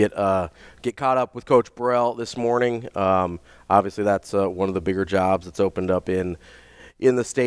get uh, get caught up with Coach Burrell this morning. Um, obviously, that's uh, one of the bigger jobs that's opened up in in the state